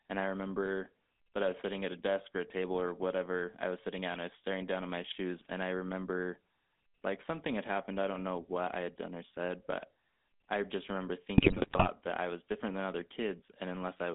And I remember that I was sitting at a desk or a table or whatever I was sitting at, and I was staring down at my shoes. And I remember like something had happened. I don't know what I had done or said, but I just remember thinking the thought that I was different than other kids. And unless I